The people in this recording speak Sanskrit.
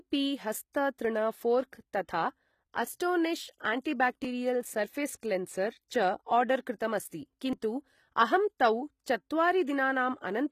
पी हस्त तृण फोर्क् तथा अस्टोनिश् आण्टिबाक्टीरियल् सर्फेस् क्लेन्सर् च आर्डर् कृतम् अस्ति, किन्तु अहं तौ चत्वारि दिनानाम्